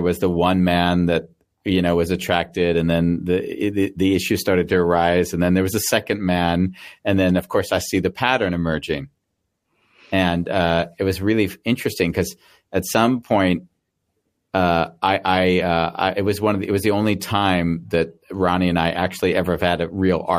was the one man that you know was attracted and then the, the, the issue started to arise and then there was a second man and then of course i see the pattern emerging and uh, it was really interesting because at some point uh, I, I, uh, I, it was one of the, it was the only time that Ronnie and I actually ever have had a real